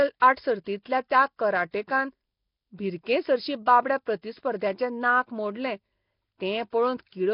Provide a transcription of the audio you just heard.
art सर्तींतल्या त्या कराटेकान भिरकेसरशीं बाबड्या प्रतिस्पर्ध्याचें नाक मोडलें तें पळोवन किळस